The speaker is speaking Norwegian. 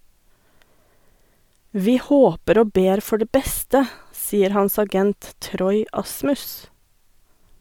- Vi håper og ber for det beste, sier hans agent Troy Asmus.